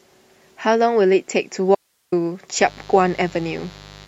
how long will it take to walk to Chiap Guan Avenue